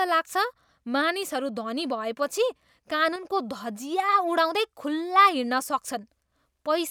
त लाग्छ, मानिसहरू धनी भएपछि कानुनको धजिया उडाउँदै खुल्ला हिँड्न सक्छन्। पैसा